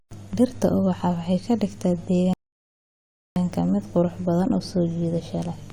Dhirta ubaxa waxay ka dhigaan deegaanka mid qurux badan oo soo jiidasho leh.